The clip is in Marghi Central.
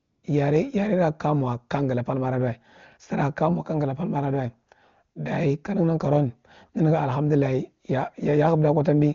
ka mo yavira ka ja gla parth ma i duwa sira ka ja ma ka ngla path ma ada duwa, daya meneghi mankaram alhamdullah ya hutha ka tambi,